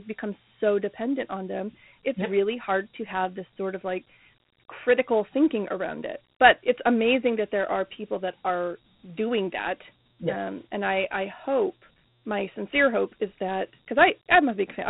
become so dependent on them. It's yeah. really hard to have this sort of like critical thinking around it. But it's amazing that there are people that are doing that. Um, yes. Um, and I, I hope, my sincere hope is that, because I am a big fan,